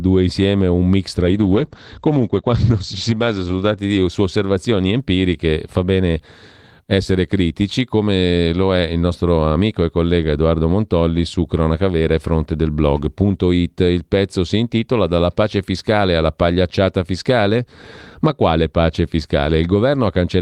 due insieme, un mix tra i due. Comunque, quando si basa su dati di, su osservazioni empiriche, fa bene essere critici, come lo è il nostro amico e collega Edoardo Montolli su Cronaca Vera e Fronte del Blog.it. Il pezzo si intitola Dalla pace fiscale alla pagliacciata fiscale? Ma quale pace fiscale? Il governo ha cancellato